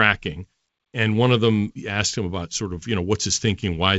tracking, and one of them asked him about sort of you know what's his thinking, why does